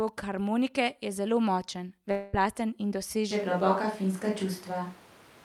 Zvok harmonike je zelo močen, večplasten in doseže globoka finska čustva.